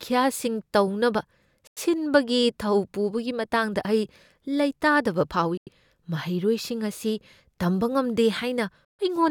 ꯄꯔꯤꯈ꯭ꯌꯥꯁꯤꯡ ꯇꯧꯅꯕ ꯁꯤꯟꯕꯒꯤ ꯊꯧ ꯄꯨꯕꯒꯤ ꯃꯇꯥꯡꯗ ꯑꯩ ꯂꯩꯇꯗꯕ ꯐꯥꯎꯏ ꯫ ꯃꯍꯩꯔꯣꯏꯁꯤꯡ ꯑꯁꯤ ꯇꯝꯕ ꯉꯝꯗꯦ ꯍꯥꯏꯅ ꯑꯩꯉꯣꯟꯗ